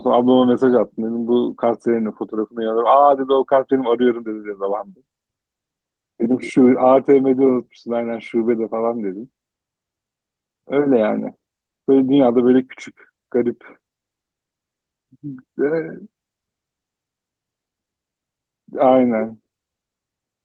sonra ablama mesaj attım. Dedim bu kart senin fotoğrafını yazıyorum. Aa dedi o kart benim arıyorum dedi dedi babam. Dedim şu A T M'de unutmuşsun aynen şubede falan dedim. Öyle yani. Böyle dünyada böyle küçük garip. Ee, aynen.